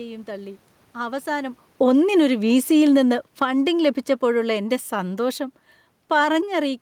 ഐഡിയയും തള്ളി അവസാനം ഒന്നിന് ഒരു വി.സി.യിൽ നിന്ന് ഫണ്ടിംഗ് ലഭിച്ചപ്പോഴുള്ള എൻ്റെ സന്തോഷം പറഞ്ഞറിയിക്കാൻ